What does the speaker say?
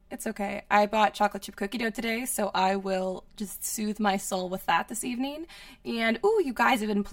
It's okay. I bought chocolate chip cookie dough today, so I will just soothe my soul with that this evening. And oh, you guys have been